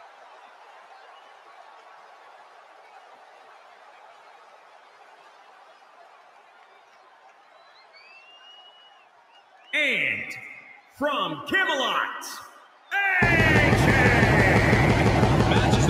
and from Camelot.